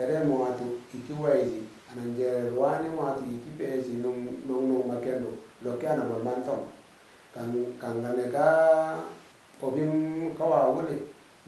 mọ watụ ịkị waịzị, anam jẹẹr waanị watụ ịkị pẹ'sị, nọn nọn ma kẹndụ lọk kị ana mọl mantọm, kan ga nẹg kaa ọbịm ka wa wụlị